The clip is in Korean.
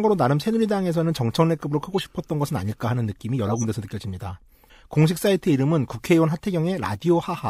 나름 새누리당에서는 정청래급으로 크고 싶었던 것은 아닐까 하는 느낌이 여러 군데서 느껴집니다. 공식 사이트 이름은 국회의원 하태경의 라디오 하하.